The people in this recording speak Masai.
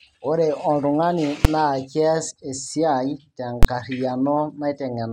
ore oltungani naa kias esia te enkarriyiano nateng'enaki